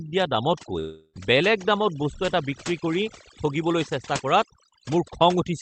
দিয়া দামতকৈ বেলেগ দামত বস্তু এটা বিক্ৰী কৰি ঠগিবলৈ চেষ্টা কৰাত মোৰ খং